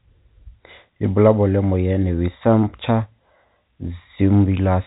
Ibulabul lemoyian e Weissenbacher Zweymuller